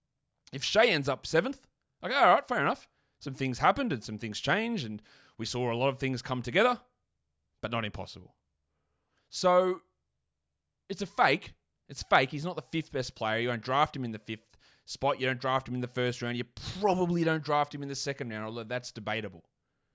If Shai ends up seventh, okay, all right, fair enough. Some things happened and some things changed, and we saw a lot of things come together, but not impossible. So it's a fake. It's fake. He's not the fifth best player. You don't draft him in the fifth spot. You don't draft him in the first round. You probably don't draft him in the second round, although that's debatable.